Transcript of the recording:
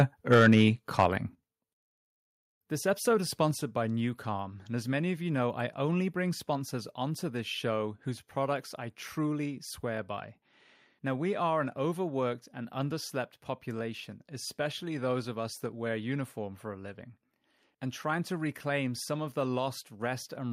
Ernie Colling. This episode is sponsored by Nucalm, and as many of you know, I only bring sponsors onto this show whose products I truly swear by. Now, we are an overworked and underslept population, especially those of us that wear uniform for a living. And trying to reclaim some of the lost rest and